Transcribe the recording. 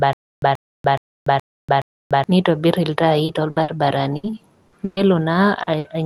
ilbaribarani neitobir iltai sidain, nelo naa